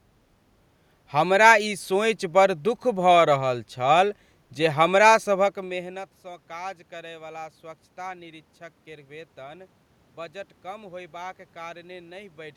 हमरा ई सोचि बड़ दुख भऽ रहल छल जे हमरा सभक मेहनतसँ काज करैवला स्वच्छता निरीक्षक केर वेतन बजट कम होयबाक कारणे नहि बढ़ि